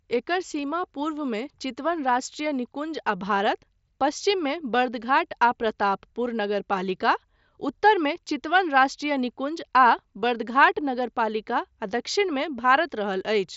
एकर सीमा पूर्वमे चितवन राष्ट्रिय निकुञ्ज आ भारत, पश्चिममे बर्दघाट आ प्रतापपुर नगरपालिका, उतरमे चितवन राष्ट्रिय निकुञ्ज आ बर्दघाट नगरपालिका आ दक्षिणमे भारत रहल अछि।